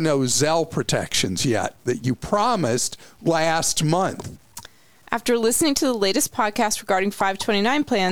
no Zelle protections yet that you promised last month? After listening to the latest podcast regarding 529 plans,